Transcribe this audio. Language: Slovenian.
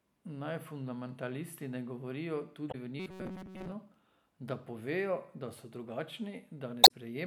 naj fundamentalisti ne govorijo tudi v njihovem imenu, da povejo, da so drugačni, da sprejemajo